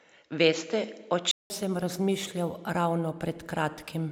Veste, o čem sem razmišljal ravno pred kratkim?